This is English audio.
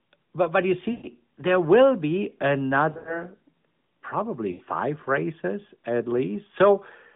but, but you see, there will be another, probably five races at least. So